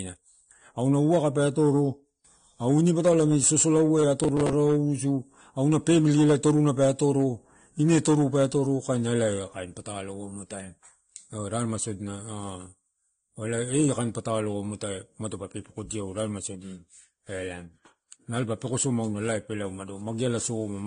Auna haka pe atoro au ini patolo amini sosolau ai atorola rausu, auna famili elai toruna pe atoro, ine toruu pe atoro, kaina elaikain pataloua muatae. Raremai sodina a-a elai i makan patalo matai umado ma pepeko tio rarema sodina elai. Laip ma peko isugu laip elai umado mageala isugu